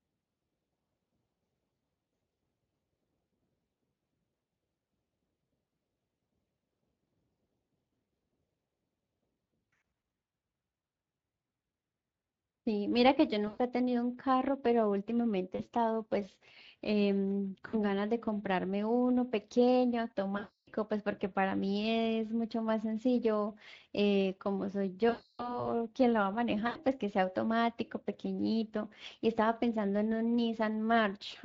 Sí, mira que yo nunca he tenido un carro, pero últimamente estado pues em, con ganas de comprarme uno pequeño, automático, pues porque para mí es mucho más sencillo, eh, como soy yo quien lo va a manejar, pues que sea automático, pequeñito. Y estaba pensando en un Nissan March